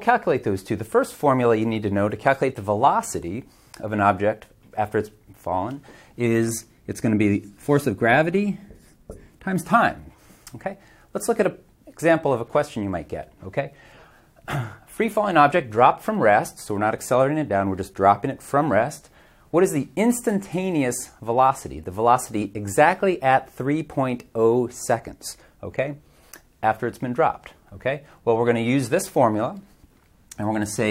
calculate those two. The first formula you need to know to calculate the velocity of an object after it's fallen is it's going to be force of gravity times time, okay? Let's look at an example of a question you might get, okay? Free falling object dropped from rest, so we're not accelerating it down, we're just dropping it from rest. What is the instantaneous velocity? The velocity exactly at 3.0 seconds, okay? After it's been dropped, okay? Well, we're gonna use this formula, and we're gonna say